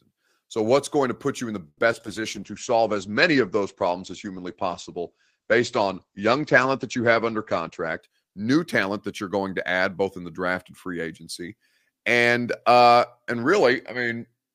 So, what's going to put you in the best position to solve as many of those problems as humanly possible based on young talent that you have under contract, new talent that you're going to add both in the draft and free agency? And uh and really, I mean,